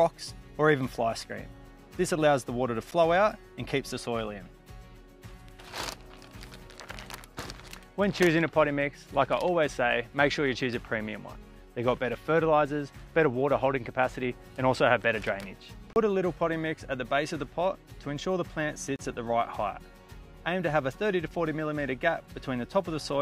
rocks, or even fly screen. This allows the water to flow out and keeps the soil in. When choosing a potting mix, like I always say, make sure you choose a premium one. They've got better fertilisers, better water holding capacity, and also have better drainage. Put a little potting mix at the base of the pot to ensure the plant sits at the right height. Aim to have a 30 to 40 millimetre gap between the top of the soil